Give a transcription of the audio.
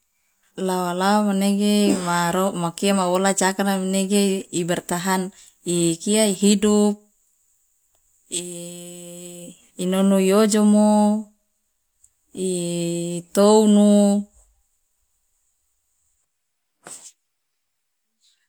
lawa lawa manege ma makia ma wola jaakana manege ibertahan ikia ihidup inonu iojomo itounu